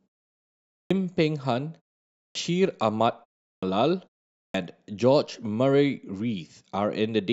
Lim Peng Han Bashir Ahmad Mallal and George Murray Reith are in the